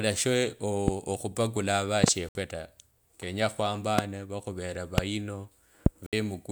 khulekhe okhubakula ta avashafwe ta kenya khwambane vukhuwere vaino emukulu